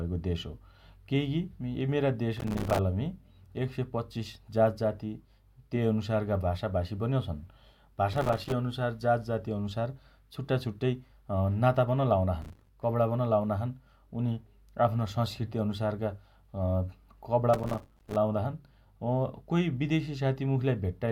भएको देश हो । केइकी एइ मेरा देश नेपालमी १२५ जातजाती तेइ अनुसारका भाषाभाषी पन छन् । भाषाभाषी अनुसार जातजाती अनुसार छुट्टाछुट्टै अँ नाता पन लाउना छन् । कपणा पन लाउना छन् । उनी आफ्नो सँस्कृति अनुसारका अँ कपणापन लाउना छन् । अँ कोही विदेशी साथी मुखीलाई भेट्टाइ